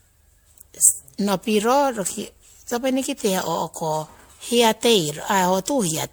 nopiro sosopeni tikite o'ko hiyateiro aii ho tuu